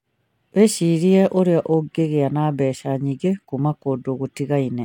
Wĩcirie ũrĩa ũngĩgĩa na mbeca nyingĩ kuuma kũndũ gũtigaine